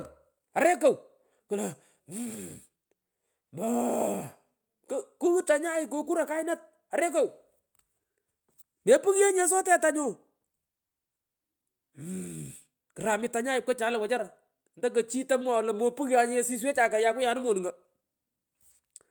lenyu kopughari asiyech kngarach tangay kokuron kainat arekow mmepughenyi nyeso tetanyun mmh kurah ani tanyay pkochanum lo ndokochi tomwoghoy io mmopuhanye osiswechay keyakwuyanu monungo mmh